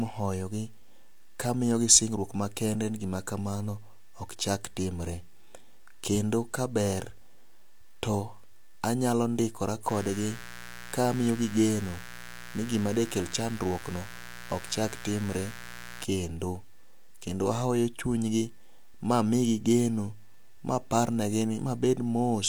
oyogi ka miyo gi singruok makende ni gima kamano ok chak timre. Kendo ka ber to anyalo ndikora kodgi kamiyo gi geno ni gima dikel chandruok no ok chak timre kendo kendo ahoyo chunygi mamigi geno ma par ne gi ni mabed mos